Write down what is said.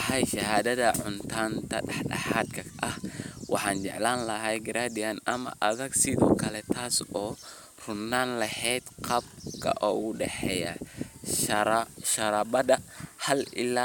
maxay shaandhada cufnaanta dhexdhexaadka ah waxaanan jeclaan lahaa gradient ama adag sidoo kale taas oo u roonaan lahayd qaabka u dhexeeya sharoobada hal iyo